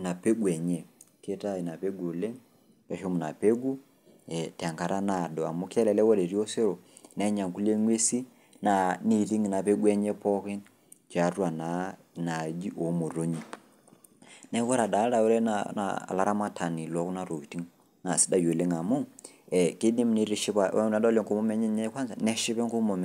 inapegu enye, keitaa ina pegu oleng' neshum ina pegu tenkata naado amu kelelek kore etii osero nenya nkulie ng'uesi naa neiting' ina pegu enye pookin tiatua naa inaaji oomotonyi. Neaku ore adolta ore naa olaramatani lookuna tokitin naa sidai oleng' amu ee keidim neitishipa, ore nadol enkomom enye kwanza neshipa enkomom